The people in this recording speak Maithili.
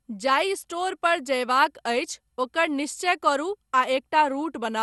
जाहि स्टोर पर जयबाक अछि ओकर निश्चय करू आ एकटा रूट